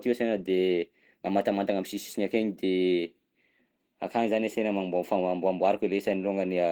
akeo ansena de mamantamantana am'sisiny akegny de akagny zany ansena mamboa- fa- amboamboariko elaisany longany